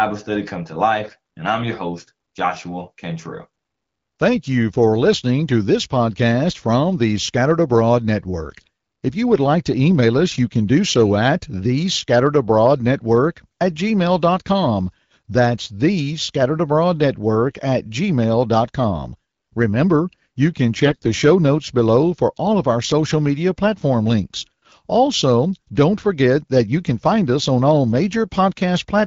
Bible study come to life. And I'm your host, Joshua Cantrell. Thank you for listening to this podcast from the Scattered Abroad Network. If you would like to email us, you can do so at the Scattered Abroad Network at gmail.com. That's the Scattered Abroad Network at gmail.com. Remember, you can check the show notes below for all of our social media platform links. Also, don't forget that you can find us on all major podcast